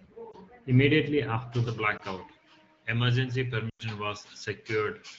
Immediately after the blackout, emergency permission was secured